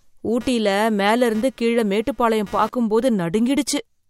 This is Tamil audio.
ஊட்டியில மேல இருந்து கீழே மேட்டுப்பாளையம் பாக்கும் போது நடுங்கிடுச்சு